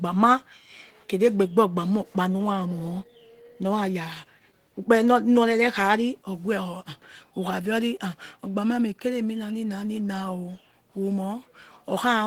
ogboma kere bebi ogboma okpa nuya mor nor raya ukpere nor re re khai who gue ha who kha viori ogboma meh ha he kere oni emina namina o whomoh